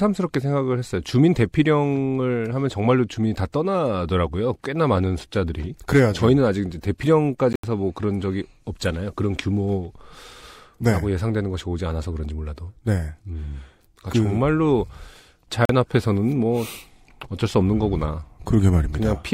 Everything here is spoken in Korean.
새삼스럽게 생각을 했어요. 주민 대피령을 하면 정말로 주민이 다 떠나더라고요. 꽤나 많은 숫자들이. 그래요. 저희는 아직 이제 대피령까지 해서 뭐 그런 적이 없잖아요. 그런 네. 규모라고 네. 예상되는 것이 오지 않아서 그런지 몰라도. 네. 음. 그러니까 그... 정말로 자연 앞에서는 뭐 어쩔 수 없는 거구나. 그러게 말입니다. 그냥